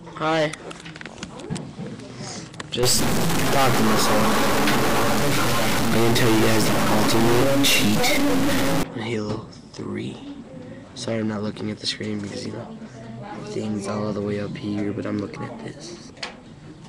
Hi. Just talking to myself. I'm gonna tell you guys the ultimate cheat on Halo 3. Sorry I'm not looking at the screen because, you know, things all the way up here, but I'm looking at this.